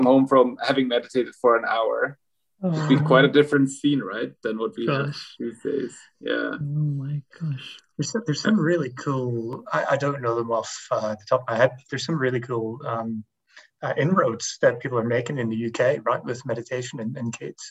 home from having meditated for an hour. It'd be quite a oh. different scene, right, than what we gosh. have these days. Yeah. Oh my gosh. There's some, there's some really cool. I, I don't know them off uh, the top of my head. But there's some really cool um, uh, inroads that people are making in the UK, right, with meditation and, and kids.